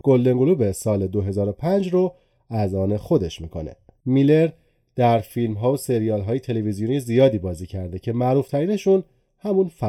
گلدن گلوب سال 2005 رو از آن خودش میکنه. میلر در فیلم ها و سریال های تلویزیونی زیادی بازی کرده که معروف ترینشون همون فرار